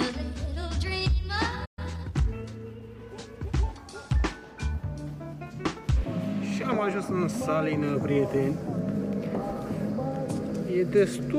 Și am ajuns în salină, prieteni e destul